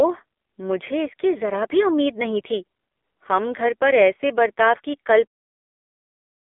ओह, मुझे इसकी जरा भी उम्मीद नहीं थी। हम घर पर ऐसे बर्ताव की कल्पना भी नहीं कर सकते।